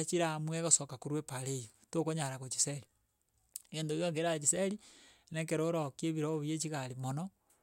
chira amue gosoka korwa epaara eywo, tokonyara gochiseri. Egento ngeiyo kerachiseri na ekero orookie ebirobu bia echigari mono